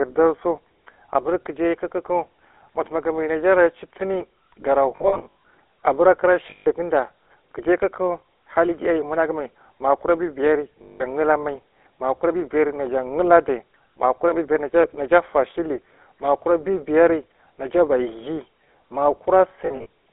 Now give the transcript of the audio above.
abayardarisu aburi kojai kuku batuwomagami naja ara citiri gar a hun aburi a kura shi guda kujai kuku haliguya ayi munagu mai magukura biyibiyar ahul ammai magukura biyi biyar naja ahul ammai magukura biyibiyar naja ahul adan magu kurua biyibiyar na a fashili maguku ra biyibiyar naja ahiyi magukura sini